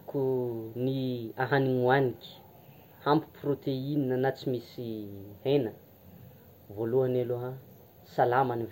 antoko ny ahaniny hoaniky ampy proteina na tsy misy hena, voalohany aloha, salama ny